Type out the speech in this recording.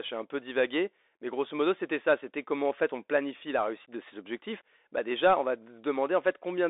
J'ai un peu divagué, mais grosso modo, c'était ça. C'était comment, en fait, on planifie la réussite de ses objectifs. Bah déjà, on va se demander, en fait, combien